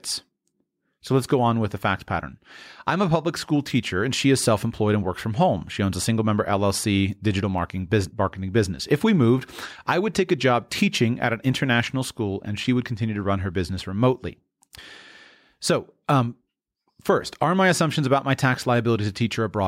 So let's go on with the fact pattern. I'm a public school teacher and she is self employed and works from home. She owns a single member LLC digital marketing, business. If we moved, I would take a job teaching at an international school and she would continue to run her business remotely. So, um, first, are my assumptions about my tax liability as a teacher abroad